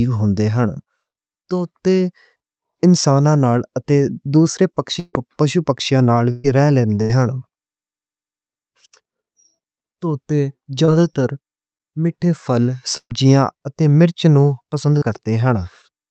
جیوں ہندے ہن۔ توتے انساناں نال اتے دوجے پشو پکشیان نال وی رہ لیندے ہن۔ توتے مٹھے پھل، سبجیاں اتے مرچ نوں پسند کردے ہن۔